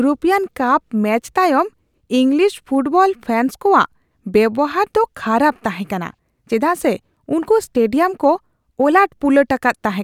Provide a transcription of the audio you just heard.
European cup match ᱛᱟᱭᱚᱢ English football fans ᱠᱚᱣᱟᱜ ᱵᱮᱣᱦᱟᱨ ᱫᱚ ᱠᱷᱟᱨᱟᱯ ᱛᱟᱦᱮᱸ ᱠᱟᱱᱟ ᱪᱮᱫᱟᱜ ᱥᱮ ᱩᱱᱠᱩ ᱥᱴᱮᱰᱤᱭᱟᱢ ᱠᱚ ᱚᱞᱟᱹᱴᱼᱯᱩᱞᱟᱹᱴ ᱟᱠᱟᱫ ᱛᱟᱦᱮᱸ